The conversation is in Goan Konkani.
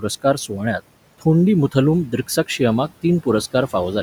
पुरस्कार सुवाळ्यांत थोंडीमुथलुम दृक्सक्षीयमाक तीन पुरस्कार फावो जाले.